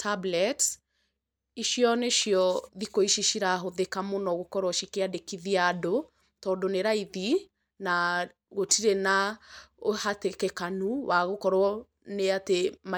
tablet icio nĩ cio thikũ ici cirahũthĩka mũno gũkorwo cikĩandĩkithia andũ, tondũ nĩ raithi na gũtirĩ na ũhatĩkĩkanu wa gũkorwo nĩ atĩ